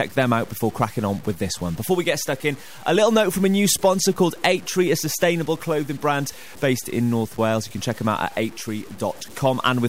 check them out before cracking on with this one. Before we get stuck in, a little note from a new sponsor called Tree, a sustainable clothing brand based in North Wales. You can check them out at com, And with